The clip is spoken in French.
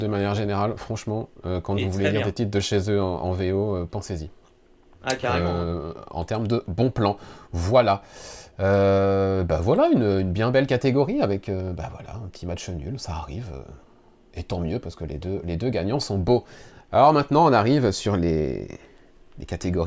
de manière générale, franchement, euh, quand vous voulez lire des titres de chez eux en, VO, euh, pensez-y. Ah, carrément. en termes de bons plans. Voilà. bah voilà, une, bien belle catégorie avec bah voilà, un petit match nul, ça arrive. et tant mieux, parce que les deux, les deux gagnants sont beaux. Alors maintenant, on arrive sur les, les catégories